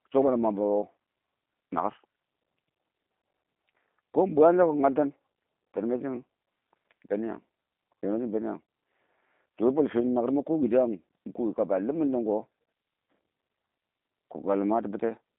chungum mɪn dɛ a mang bʊ nakɪr kɛ iɪng bwiyang shang kɔ ngaltin tɛɛn mɛ shɪn, bɛ nɪ yangin ynme shɪ bɛ nɪ yangin shɔri fɪn nakɪr ma kowi kaba limmin lim kɔ kɔ kə ch bitɛ